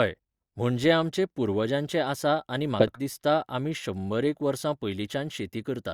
हय, म्हणजे आमचें पुर्वजांचें आसा आनी म्हाका दिसता आमी शंबरएक वर्सां पयलींच्यान शेती करतात.